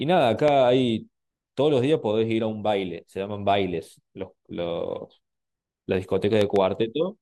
nada, acá hay, todos los días podés ir a un baile, se llaman bailes, los, los, las discotecas de cuarteto